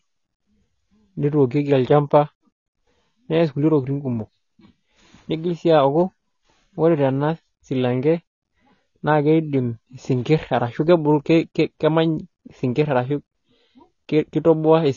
nitookieki olchamba neas intokitin kumok. Nigil sii aaku ore tena silanke naa kidim isinkir arashu kemany isinkir arashu keitoboa